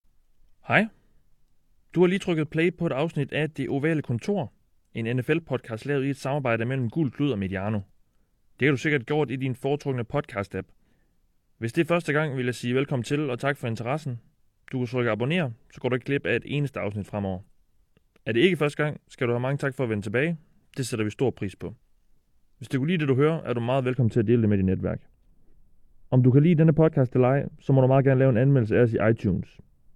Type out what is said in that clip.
Hej. Du har lige trykket play på et afsnit af Det Ovale Kontor, en NFL-podcast lavet i et samarbejde mellem Gul Glød og Mediano. Det har du sikkert gjort i din foretrukne podcast-app. Hvis det er første gang, vil jeg sige velkommen til og tak for interessen. Du kan trykke abonner, så går du ikke glip af et eneste afsnit fremover. Er det ikke første gang, skal du have mange tak for at vende tilbage. Det sætter vi stor pris på. Hvis du kunne lide det, du hører, er du meget velkommen til at dele det med dit netværk. Om du kan lide denne podcast eller ej, så må du meget gerne lave en anmeldelse af os i iTunes.